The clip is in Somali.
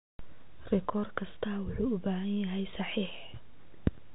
Rikoor kastaa wuxuu u baahan yahay saxiix.